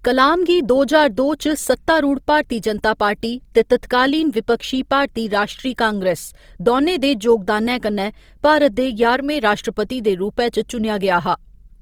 कलाम गी दो ज्हार दो च सत्तारूढ़ भारती जनता पार्टी ते तत्कालीन विपक्षी भारती राश्ट्री कांग्रेस दौनें दे जोगदानै कन्नै भारत दे ञारमें राश्ट्रपति दे रूपै च चुनेआ गेआ हा।